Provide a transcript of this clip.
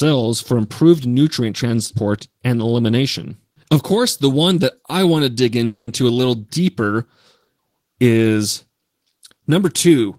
cells for improved nutrient transport and elimination. Of course, the one that I want to dig into a little deeper is number two,